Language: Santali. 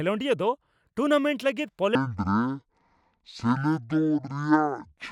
ᱠᱷᱮᱞᱳᱰᱤᱭᱟᱹ ᱫᱚ ᱴᱩᱨᱱᱟᱢᱮᱱᱴ ᱞᱟᱹᱜᱤᱫ ᱯᱳᱞᱮᱱᱰ ᱨᱮ ᱥᱮᱞᱮᱫᱚᱜ ᱨᱮᱭᱟᱜ